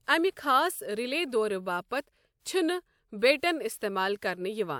امہِ خاص رِلے دورِ باپتھ چھنہٕ بیٹن استمال كرننہٕ یوان